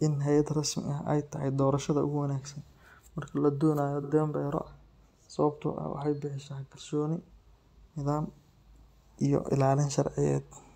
in hay’ad rasmi ah ay tahay doorashada ugu wanaagsan marka la doonayo deyn beryo ah sababtoo ah waxay bixisaa kalsooni, nidaam iyo ilaalin sharciyeed.